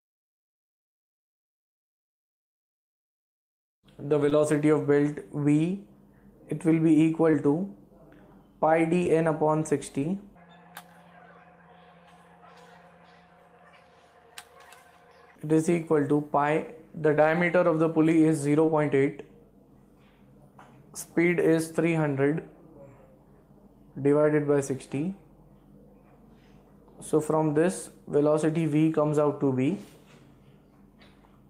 the velocity of belt V it will be equal to pi dn upon 60 it is equal to pi the diameter of the pulley is 0.8 speed is 300 divided by 60 so from this velocity v comes out to be